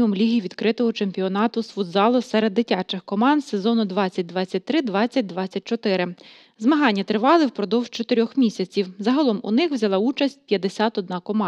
ліги відкритого чемпіонату з футзалу серед дитячих команд сезону 2023-2024. Змагання тривали впродовж чотирьох місяців. Загалом у них взяла участь 51